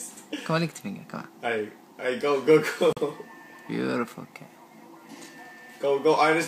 Come on, lick the finger, come on. Hey, hey, go, go, go. Beautiful cat. Go, go, Iris